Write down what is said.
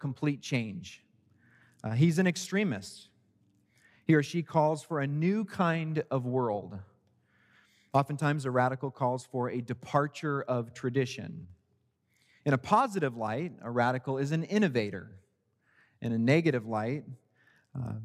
complete change. Uh, he's an extremist. He or she calls for a new kind of world. Oftentimes, a radical calls for a departure of tradition. In a positive light, a radical is an innovator. In a negative light, um,